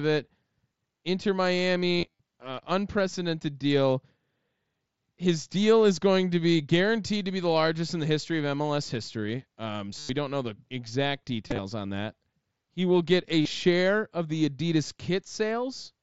it: Inter Miami, uh, unprecedented deal. His deal is going to be guaranteed to be the largest in the history of MLS history. Um, so we don't know the exact details on that. He will get a share of the Adidas kit sales